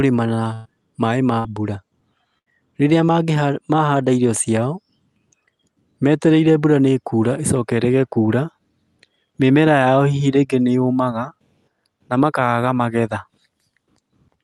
kũrĩma na maaĩ ma mbura, rĩria mangĩ mahanda irio ciao metereire mbura nĩkura, mbura ĩcoke ĩrege kuura mĩmera yao hihi nĩ yumaga na makaga magetha,